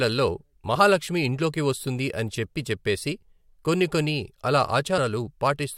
వేళళ్ళో మహాలక్ష్మి ఇంట్లోకి వస్తుంది అని చెప్పి చెప్పేసి కొన్ని కొన్ని అలా ఆచారాలు పాటిస్తూ